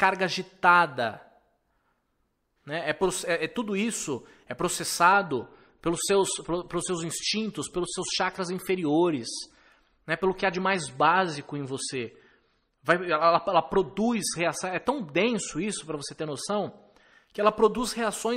agitada. Né? É, é, é tudo isso é processado pelos seus, pelos seus instintos, pelos seus chakras inferiores, né? pelo que há de mais básico em você. Vai, ela, ela, produz reação. É tão denso isso para você ter noção que ela produz reações